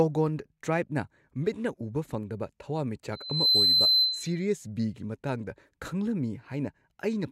Dogon ꯇ꯭ꯔꯥꯏꯕꯅ ꯃꯤꯠꯅ ꯎꯕ ꯐꯪꯗꯕ ꯊꯋꯥꯟꯃꯤꯆꯥꯛ ꯑꯃ ꯑꯣꯏꯔꯤꯕ ꯁꯤꯔꯤꯌꯁ ꯕꯤ.ꯒꯤ ꯃꯇꯥꯡꯗ ꯈꯪꯂꯝꯃꯤ ꯍꯥꯏꯅ ꯑꯩꯅ